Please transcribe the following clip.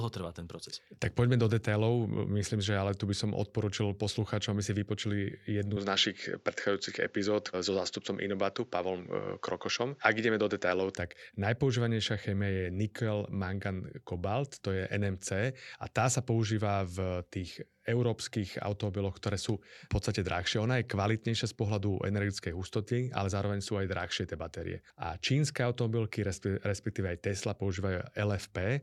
dlho trvá ten proces? Tak poďme do detailov. Myslím, že ale tu by som odporučil poslucháčom, aby si vypočuli jednu z našich predchádzajúcich epizód so zástupcom Inobatu, Pavom e, Krokošom. Ak ideme do detailov, tak najpoužívanejšia chémia je nikel, mangan, kobalt, to je NMC a tá sa používa v tých európskych automobiloch, ktoré sú v podstate drahšie. Ona je kvalitnejšia z pohľadu energetickej hustoty, ale zároveň sú aj drahšie tie batérie. A čínske automobilky, respektíve aj Tesla, používajú LFP,